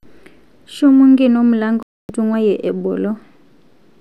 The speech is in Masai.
Shomo ng'eno mlango nitung'ayie ebolo